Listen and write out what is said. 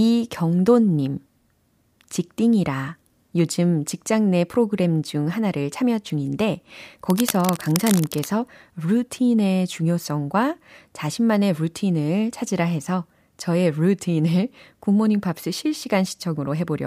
이경돈님, 직딩이라 요즘 직장 내 프로그램 중 하나를 참여 중인데 거기서 강사님께서 루틴의 중요성과 자신만의 루틴을 찾으라 해서 저의 루틴을 굿모닝 팝스 실시간 시청으로 해보려